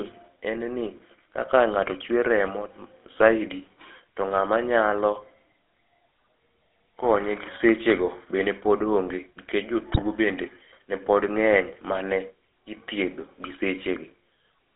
en ni kaka ng'ato chwer remo saidi to ng'ama nyalo konye sechego be ne pod onge nikech jotuo bende nepod ng'eny mane ithiedho gi sechegi.